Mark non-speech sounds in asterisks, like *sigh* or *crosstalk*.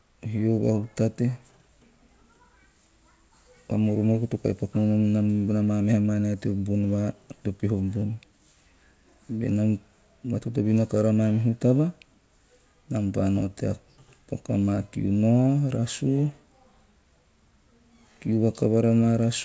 hio vahutate vamoromoroko to kahi paku voonom nam mibona maa meha manae teo bon va *unintelligible* teo peho bon. Benam va totobin vakavara a mamihu taba, nam pa nao tea oaku a maa kiu. Nao rasuu, nam vakavara maa rasuu